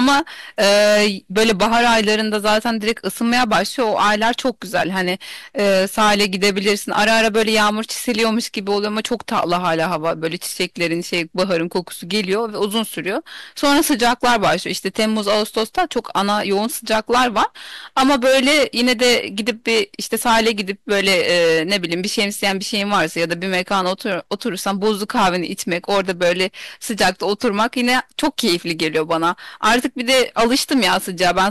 Ama e, böyle bahar aylarında zaten direkt ısınmaya başlıyor. O aylar çok güzel. Hani e, sahile gidebilirsin. Ara ara böyle yağmur çiseliyormuş gibi oluyor ama çok tatlı hala hava. Böyle çiçeklerin şey baharın kokusu geliyor ve uzun sürüyor. Sonra sıcaklar başlıyor. İşte Temmuz, Ağustos'ta çok ana yoğun sıcaklar var. Ama böyle yine de gidip bir işte sahile gidip böyle e, ne bileyim bir şemsiyen bir şeyin varsa ya da bir mekana otur, oturursan buzlu kahveni içmek orada böyle sıcakta oturmak yine çok keyifli geliyor bana. Artık bir de alıştım ya sıcağa. Ben